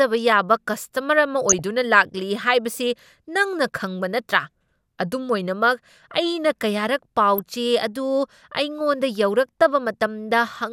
ꯌꯥꯕ ꯀꯁꯇꯃꯔ ꯑꯃ ꯑꯣꯏꯗꯨꯅ ꯂꯥꯛꯂꯤ ꯍꯥꯏꯕꯁꯤ ꯅꯪꯅ ꯈꯪꯕ ꯅꯠꯇ꯭ꯔꯥ, ꯑꯗꯨꯝ ꯑꯣꯏꯅꯃꯛ ꯑꯩꯅ ꯀꯌꯥꯔꯛ ꯄꯥꯎꯆꯦ ꯑꯗꯨ ꯑꯩꯉꯣꯟꯗ ꯌꯧꯔꯛꯇꯕ ꯃꯇꯝꯗ